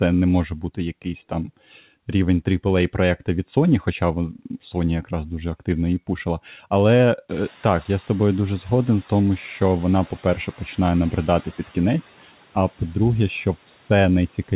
це не може бути якийсь там рівень AAA проекту від Sony, хоча Sony якраз дуже активно її пушила. Але е, так, я з тобою дуже згоден в тому, що вона, по-перше, починає набридати під кінець, а по-друге, що все найцікавіше